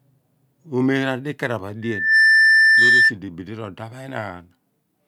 omera adi karaph adean loor esi di bidi rodaap enaan